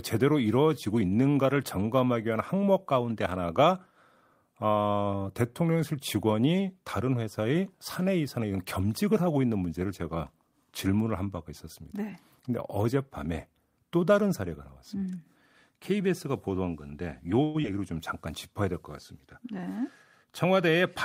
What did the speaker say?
제대로 이루어지고 있는가를 점검하기 위한 항목 가운데 하나가 어, 대통령실 직원이 다른 회사의 사내 이사내 겸직을 하고 있는 문제를 제가 질문을 한 바가 있었습니다. 네. 근데 어젯밤에 또 다른 사례가 나왔습니다. 음. KBS가 보도한 건데 요 얘기로 좀 잠깐 짚어야 될 것 같습니다. 네. 청와대에